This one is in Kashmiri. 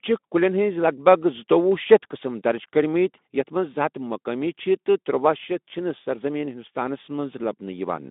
چھِکھ کُلٮ۪ن ہٕنٛز لَگ بَگ زُتوۄہ شیتھ قٕسٕم درٕج کٔرمٕتۍ یَتھ منٛز زٕ ہتھ مقٲمی چھِ تہٕ ترٔۄہ شیتھ چھِنہٕ سرزٔمین ہندوستانَس منٛز لَبنہٕ یِوان۔